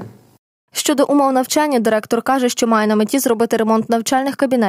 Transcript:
Щодо умов навчання, директор каже, що має на меті зробити ремонт навчальних кабінетів,